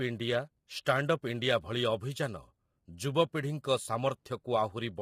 India, standup India ଭଳି ଅଭିଯାନ ଯୁବପିଢ଼ିଙ୍କ ସାମର୍ଥ୍ୟକୁ ଆହୁରି